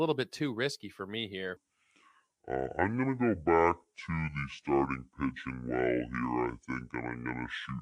little bit too risky for me here. Uh, I'm going to go back to the starting pitching well here, I think, and I'm going to shoot